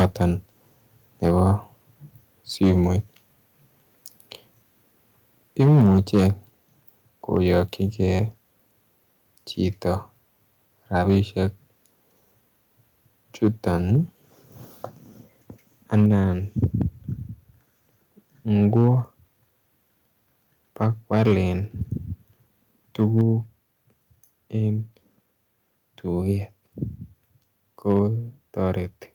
noton nebo simoit, imuche koyokigee chito rabishek chuton anan kwo pakwalen tukuk en tuket ko toreti.